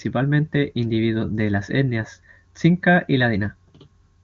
principalmente individuos de las etnias xinca y ladina.